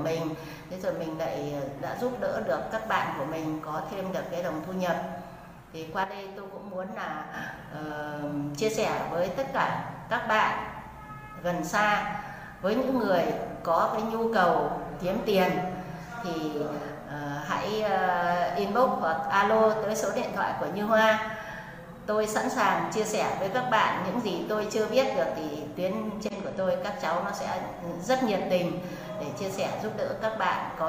mình thế rồi mình lại đã giúp đỡ được các bạn của mình có thêm được cái đồng thu nhập thì qua đây tôi cũng muốn là uh, chia sẻ với tất cả các bạn gần xa với những người có cái nhu cầu kiếm tiền thì uh, hãy uh, inbox hoặc alo tới số điện thoại của Như Hoa tôi sẵn sàng chia sẻ với các bạn những gì tôi chưa biết được thì tuyến trên của tôi các cháu nó sẽ rất nhiệt tình để chia sẻ giúp đỡ các bạn có